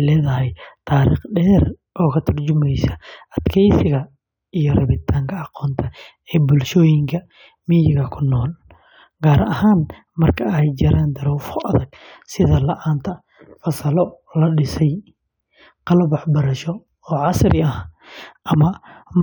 leedahay taariikh dheer oo ka tarjumeysa adkeysiga iyo rabitaanka aqoonta ee bulshooyinka miyiga ku nool, gaar ahaan marka ay jiraan duruufo adag sida la’aanta fasallo la dhisay, qalab waxbarasho oo casri ah, ama